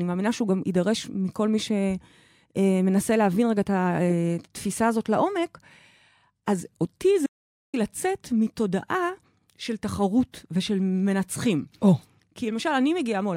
מאמינה שהוא גם יידרש מכל מי שמנסה להבין רגע את התפיסה הזאת לעומק, אז אותי, זה לצאת מתודעה של תחרות ושל מנצחים. או. Oh. כי למשל, אני מגיעה מעולם